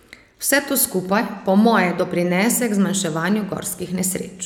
Vse to skupaj, po moje, doprinese k zmanjševanju gorskih nesreč.